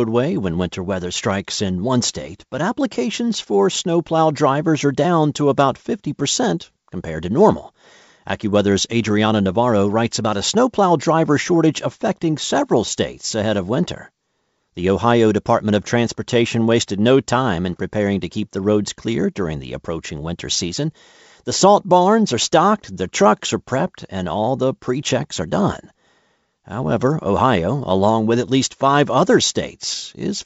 roadway when winter weather strikes in one state, but applications for snowplow drivers are down to about 50% compared to normal. AccuWeather's Adriana Navarro writes about a snowplow driver shortage affecting several states ahead of winter. The Ohio Department of Transportation wasted no time in preparing to keep the roads clear during the approaching winter season. The salt barns are stocked, the trucks are prepped, and all the pre checks are done. However, Ohio, along with at least five other states, is